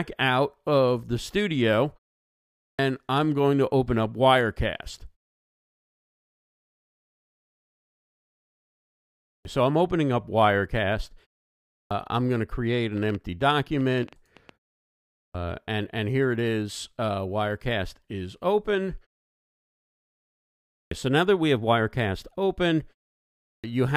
out of the studio and I'm going to open up Wirecast. so I'm opening up Wirecast. Uh, I'm going to create an empty document. Uh, and, and here it is. Uh, Wirecast is open. so now that we have Wirecast open, you